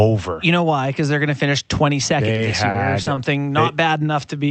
over. You know why? Because they're going to finish 22nd they this had, year or something. Not they, bad enough to